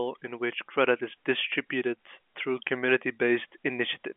in which credit is distributed through community-based initiatives.